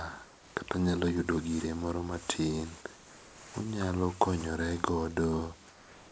kata nyalo yudo gire moro ma tin ma onyalo konyore godo